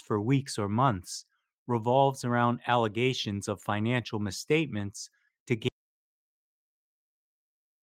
for weeks or months, revolves around allegations of financial misstatements to gain